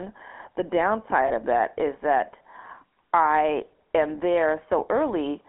The downside of that is that I am there so early,